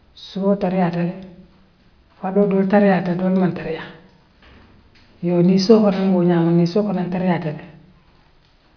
suwoo tariaatale, falool dool tariaatale doolu man tariaa yoo niissoo fanaŋ bo ňaabo niissoo fanaŋ tariaatale